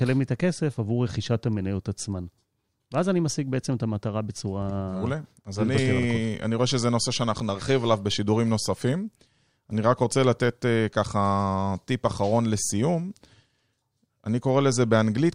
לי את הכסף עבור רכישת המניות עצמן. ואז אני משיג בעצם את המטרה בצורה... מעולה. אז אני, אני רואה שזה נושא שאנחנו נרחיב עליו בשידורים נוספים. אני רק רוצה לתת אה, ככה טיפ אחרון לסיום. אני קורא לזה באנגלית,